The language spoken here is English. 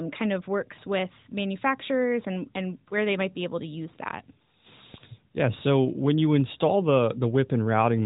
kind of works with manufacturers and, and where they might be able to use that? Yeah, so when you install the, the WIP and routing